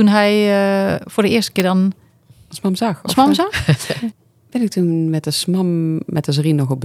hij eh, voor de eerste keer dan... Smam zag. Smam zag? ben ik toen met de Smam, met de Rien nog op